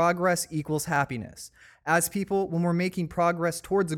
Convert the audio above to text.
progress equals happiness. As people, when we're making progress towards a